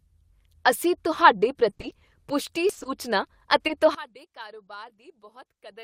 ਅਸੀਂ ਤੁਹਾਡੇ ਪ੍ਰਤੀ ਪੁਸ਼ਟੀ ਸੂਚਨਾ ਅਤੇ ਤੁਹਾਡੇ ਕਾਰੋਬਾਰ ਦੀ ਬਹੁਤ ਕਦਰ